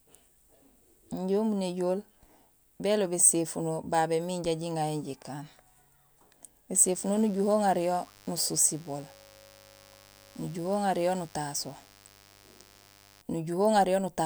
Injé umu néjool béloob éséfuno babé miin inja jiŋayo jikaan. Ēséfuno nujuhé uŋaar yo nusuus sibool, nujuhé uŋaar yo nutaso, nujuhé uŋaar yo nutaas